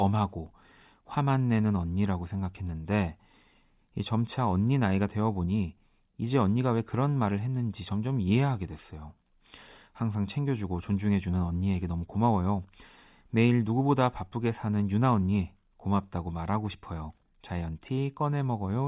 엄하고 화만 내는 언니라고 생각했는데 점차 언니 나이가 되어보니 이제 언니가 왜 그런 말을 했는지 점점 이해하게 됐어요. 항상 챙겨주고 존중해주는 언니에게 너무 고마워요. 매일 누구보다 바쁘게 사는 유나 언니 고맙다고 말하고 싶어요. 자이언티 꺼내 먹어요